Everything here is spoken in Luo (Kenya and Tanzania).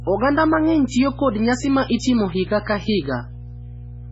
Oganda mang’eny tiyo kod nyasi ma itimo higa ka higa